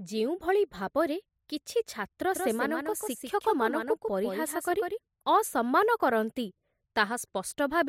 ଯେଉଁଭଳି ଭାବରେ କିଛି ଛାତ୍ର ସେମାନଙ୍କ ଶିକ୍ଷକମାନଙ୍କୁ ପରିହାସ କରି ଅସମ୍ମାନ କରନ୍ତି, ତାହା ସ୍ପଷ୍ଟ ଭାବେ